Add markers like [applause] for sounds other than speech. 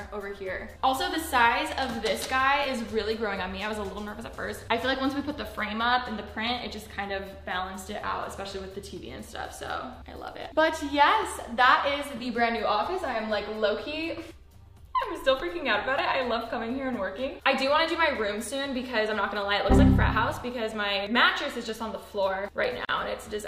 over here. Also, the size of this guy is really growing on me. I was a little nervous at first. I feel like once we put the frame up and the print, it just kind of balanced it out, especially with the TV and stuff, so I love it. But yes, that is the brand new office. I am like low-key [laughs] I'm still freaking out about it. I love coming here and working. I do wanna do my room soon because I'm not gonna lie, it looks like a frat house because my mattress is just on the floor right now and it's a